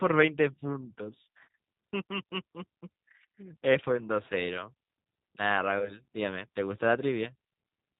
por 20 puntos. Eh, fue un 2-0. Nada, Raúl, dígame, ¿te gusta la trivia?